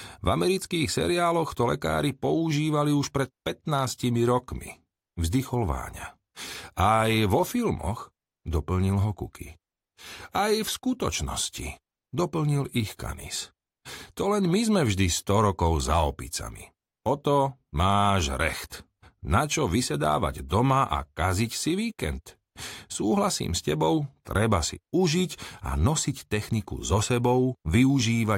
V amerických seriáloch to lekári používali už pred 15 rokmi. Vzdychol Váňa. Aj vo filmoch, doplnil ho Kuky. Aj v skutočnosti, doplnil ich Kanis. To len my sme vždy 100 rokov za opicami. Oto máš recht. Na čo vysedávať doma a kaziť si víkend? Súhlasím s tebou, treba si užiť a nosiť techniku so sebou, využívať